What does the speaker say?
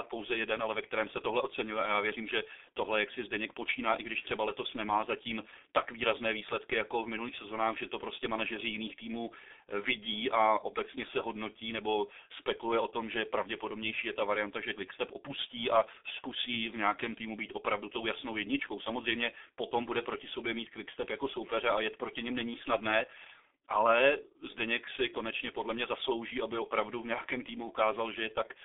pouze jeden, ale ve kterém se tohle oceňuje a já věřím, že tohle jak si Zdeněk počíná, i když třeba letos nemá zatím tak výrazné výsledky jako v minulých sezonách, že to prostě manažeři jiných týmů vidí a obecně se hodnotí nebo spekuluje o tom, že pravděpodobnější je ta varianta, že Quickstep opustí a zkusí v nějakém týmu být opravdu tou jasnou jedničkou. Samozřejmě potom bude proti sobě mít Quickstep jako soupeře a jet proti něm není snadné, ale Zdeněk si konečně podle mě zaslouží, aby opravdu v nějakém týmu ukázal, že je tak